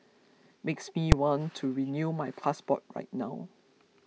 makes me want to renew my passport right now